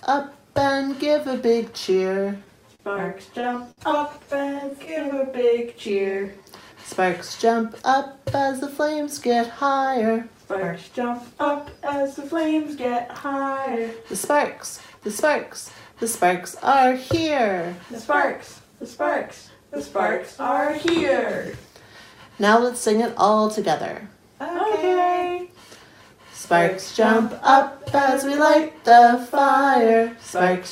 up and give a big cheer. Sparks jump up and give a big cheer. Sparks jump up as the flames get higher. Sparks jump up as the flames get higher. The sparks, the sparks, the sparks are here. The sparks, the sparks, the sparks are here. Now let's sing it all together. Okay. Sparks jump up as we light the fire. Sparks